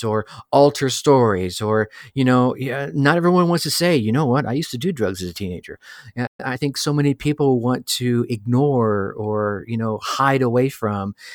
or alter stories or you know not everyone wants to say you know what i used to do drugs as a teenager and i think so many people want to ignore or you know hide away from